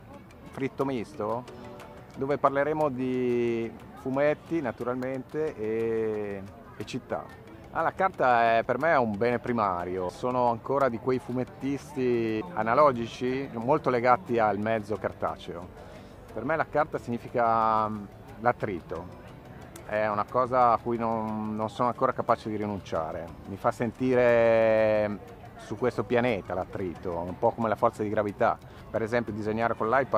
fritto misto, dove parleremo di fumetti naturalmente e, e città. Ah, la carta è, per me è un bene primario, sono ancora di quei fumettisti analogici molto legati al mezzo cartaceo. Per me la carta significa mm, l'attrito, è una cosa a cui non, non, sono ancora capace di rinunciare. Mi fa sentire mm, su questo pianeta l'attrito, un po' come la forza di gravità. Per esempio disegnare con l'iPad